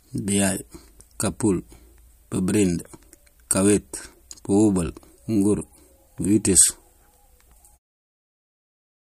Bëyaay, kapuul, pibërind, kawet, pëwëbël, mgur, bëwiţës, mandunk,